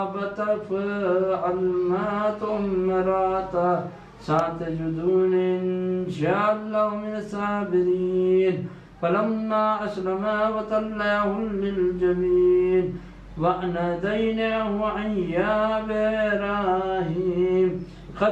أبت فعل ما تمرات ستجدون إن شاء الله من الصابرين فلما أسلما وتلاه للجبين وأناديناه عن يا إبراهيم قد